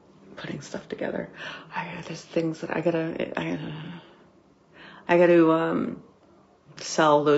putting stuff together. I, there's things that I gotta, I gotta. I got to um, sell those